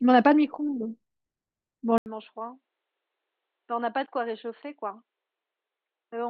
Mais on n'a pas de micro-ondes. Bon, on les mange froid. Bah, on n'a pas de quoi réchauffer, quoi. Eux, on